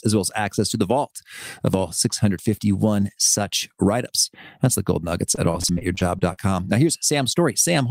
as well as access to the vault of all 651 such write ups. That's the gold nuggets at awesomeatyourjob.com. Now, here's Sam's story. Sam